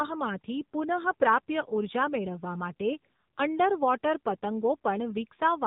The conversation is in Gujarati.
પ્રવાહમાંથી પુનઃપ્રાપ્ય ઊર્જા મેળવવા માટે અન્ડરવૉટર પતંગો પણ વિકસાવવામાં